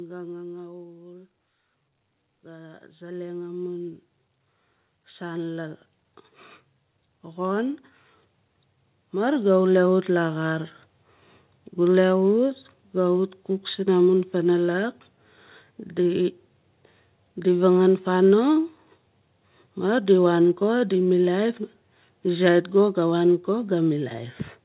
ga gnagnaul ga salang a mun saan la xon maar ga wule wut laaxar wule wut ga wut xook si na mun vunalak di vangan fanong ma di wan ko di milaaif ni zait ko ga wan ko ga milaaif